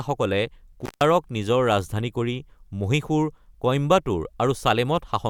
গংগাসকলে কোলাৰক নিজৰ ৰাজধানী কৰি মহীশূৰ, কইম্বাটুৰ আৰু চালেমত শাসন